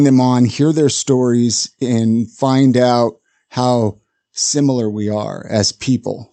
them on, hear their stories, and find out how similar we are as people,